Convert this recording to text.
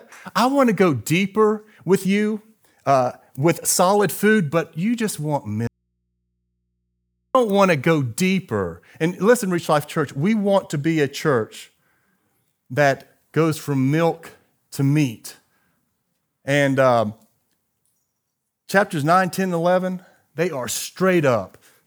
I want to go deeper with you uh, with solid food, but you just want milk. don't want to go deeper. And listen, Reach Life Church, we want to be a church that goes from milk to meat. And um, chapters 9, 10, 11, they are straight up